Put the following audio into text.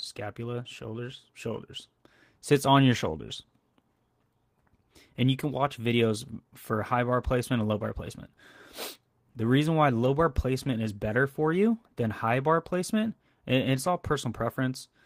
scapula, shoulders, shoulders. Sits on your shoulders. And you can watch videos for high bar placement and low bar placement. The reason why low bar placement is better for you than high bar placement, and it's all personal preference,